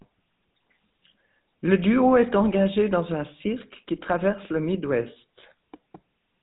Le duo est engagé dans un cirque, qui traverse le Midwest.